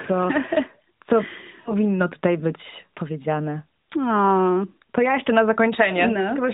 co, co powinno tutaj być powiedziane. O. To ja jeszcze na zakończenie. No.